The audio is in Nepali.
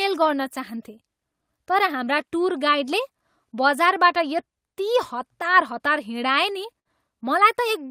गर्न चाहन्थेँ तर हाम्रा टुर गाइडले बजारबाट यति हतार हतार हिँडाए नि मलाई त